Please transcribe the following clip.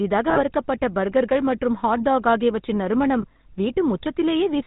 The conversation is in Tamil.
புதிதாக வறுக்கப்பட்ட பர்கர்கள் மற்றும் ஹாட் டாக் ஆகியவற்றின் நறுமணம் வீட்டு முற்றத்திலேயே